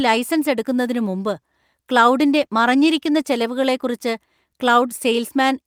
licence എടുക്കുന്നതിനു മുമ്പ് ക്ലൗഡിന്‍റെ മറഞ്ഞിരിക്കുന്ന ചെലവുകളെക്കുറിച്ച് ക്ലൗഡ് സെയിൽസ്മാൻ